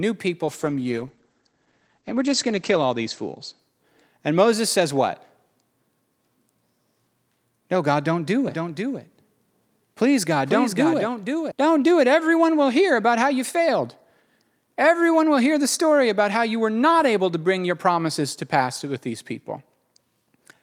new people from you. And we're just going to kill all these fools. And Moses says, What? No, God, don't do it. Please, God, don't do it. Don't do it. Everyone will hear about how you failed. Everyone will hear the story about how you were not able to bring your promises to pass with these people.